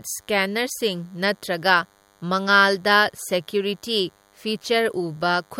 ꯁ꯭ꯀꯦꯟꯅꯔꯁꯤꯡ ꯅꯠꯇ꯭ꯔꯒ ꯃꯉꯥꯜꯗ security feature ꯎꯕ